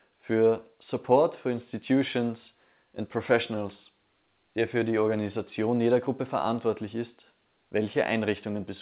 für Support for Institutions and Professionals, der für die Organisation jeder Gruppe verantwortlich ist, welche Einrichtungen